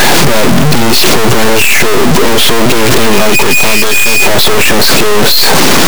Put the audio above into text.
that these programmes should also give them A good foundation for social skills